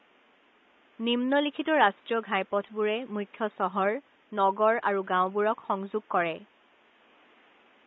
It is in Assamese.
নিম্নলিখিত ৰাষ্ট্ৰীয় ঘাইপথবোৰে মুখ্য চহৰ, নগৰ আৰু গাওঁবোৰক সংযোগ কৰে।